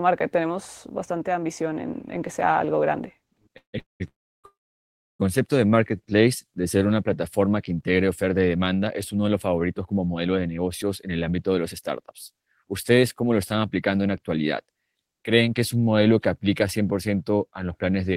Market. Tenemos bastante ambición en que sea algo grande. El concepto de marketplace, de ser una plataforma que integre oferta y demanda, es uno de los favoritos como modelo de negocios en el ámbito de los startups. ¿Ustedes cómo lo están aplicando en actualidad? ¿Creen que es un modelo que aplica 100% a los planes de